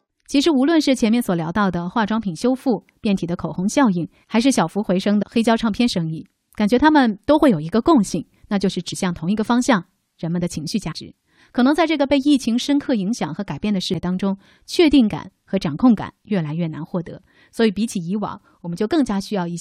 其实，无论是前面所聊到的化妆品修复、变体的口红效应，还是小幅回升黑胶唱片生意，感觉他们都会有一个共性，那就是指向同一个方向：人们的情绪价值。可能在这个被疫情深刻影响和改变的世当中，确定感和掌控感越来越难获得，所以比起以往，我们就更加需要一